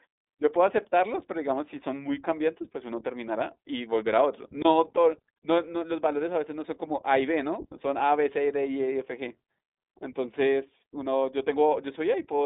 yo puedo aceptarlos, pero digamos, si son muy cambiantes, pues uno terminará y volverá a otro. No, to- no, no, los valores a veces no son como A y B, ¿no? Son A, B, C, D, E, F, G. Entonces, uno, yo tengo, yo soy A y puedo